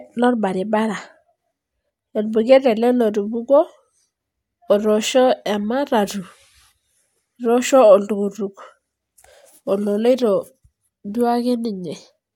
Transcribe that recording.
lorbaribara. Orbuket ele lotupukuo otoshoo ematatu etoosho oltukutuk ololoito duake ninye.